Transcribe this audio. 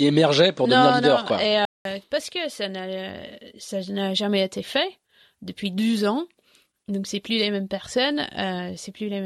émergeait pour devenir leader, non. quoi. Et, parce que ça n'a, ça n'a jamais été fait depuis 12 ans. Donc c'est plus les mêmes personnes, c'est plus les